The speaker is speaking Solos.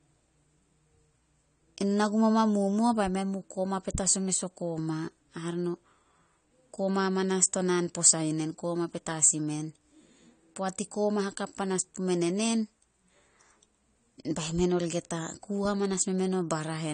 Eno na gum omai momuo be men mu koma petas o mes o koma." Hare no koma manas to naan posa yu nen koma petas imen. Poat i koma hakap panas pumen enen, bai men olgeta ku amanas o barah